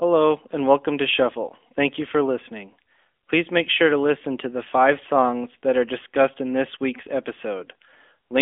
Hello, and welcome to Shuffle. Thank you for listening. Please make sure to listen to the five songs that are discussed in this week's episode.